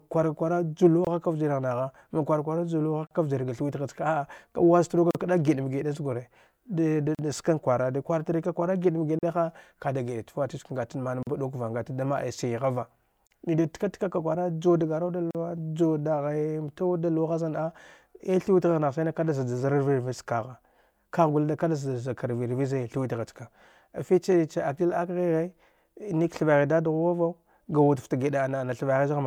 ka kwara ju luwa haka vjiragh nagha ma kwar ka kwara ju luwa haka vjir ga thuwit ghachka a’a ka waj truka kda gid ma gida zgure skan kwara de kwartri ka kwara giɗ ma giɗa ha ka gidat fta waititkwe ngata da man mɓaɗuk va ngataɗa ma’a sigha va dida tka-tka ka kwara juwa dga rau da luwa juwa daghi mta wud da luwa ha juwa daghi mta wud da luwa ha zan na’a ea thwit ghagh nagh sani da zada zarvi rvi skagha kagh guli kada zada za ka rvi-rvizethwit ghaska a fiche cha akil ak ghighe nik thvaghi dad ghu vau ga wud fta gida thvaghi dad ghu vau ga wud fta gida thvaghi zagh